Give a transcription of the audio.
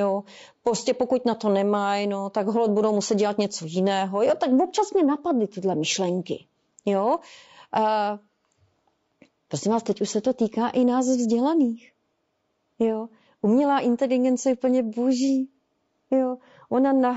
jo. Prostě pokud na to nemají, no, tak hlod budou muset dělat něco jiného, jo. Tak občas mě napadly tyhle myšlenky, jo. A Prosím vás, teď už se to týká i nás vzdělaných. Jo? Umělá inteligence je úplně boží. Jo. Ona